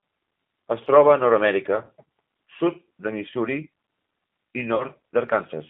Es troba a Nord-amèrica: sud de Missouri i nord d'Arkansas.